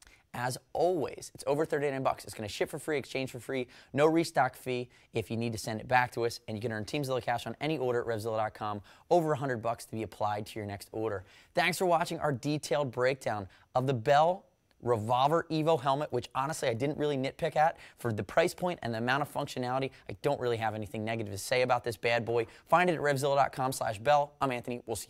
As always, it's over 39 bucks. It's going to ship for free, exchange for free, no restock fee if you need to send it back to us, and you can earn Teamzilla cash on any order at RevZilla.com, over 100 bucks to be applied to your next order. Thanks for watching our detailed breakdown of the Bell Revolver Evo helmet, which honestly I didn't really nitpick at for the price point and the amount of functionality. I don't really have anything negative to say about this bad boy. Find it at revzilla.com slash bell. I'm Anthony. We'll see